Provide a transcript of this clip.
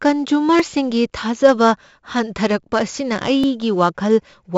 ꯀꯟꯖꯨꯃꯔꯁꯤꯡꯒꯤ ꯊꯥꯖꯕ ꯍꯟꯊꯔꯛꯄ ꯑꯁꯤꯅ ꯑꯩꯒꯤ ꯋꯥꯈꯜ